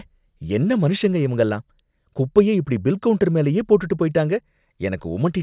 என்ன மனுஷங்க இவங்கலாம்! குப்பைய இப்படி பில் கவுண்டர் மேலேயே போட்டுட்டு போயிட்டாங்க, எனக்கு உமட்டிட்டு